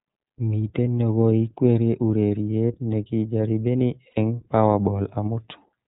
Miten nekoikweri urereyet nekijaribeni eng Powerball amut